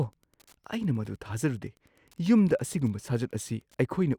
ꯑꯣꯍ, ꯑꯩꯅ ꯃꯗꯨ ꯊꯥꯖꯔꯨꯗꯦ꯫ ꯌꯨꯝꯗ ꯑꯁꯤꯒꯨꯝꯕ ꯁꯥꯖꯠ ꯑꯁꯤ ꯑꯩꯈꯣꯏꯅ